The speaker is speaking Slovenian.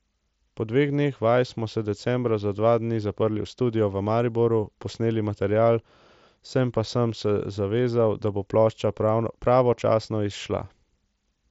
Po dveh dneh vaj smo se decembra za dva dni zaprli v studio v Mariboru, posneli material, sam pa sem se zavezal, da bo plošča pravočasno izšla.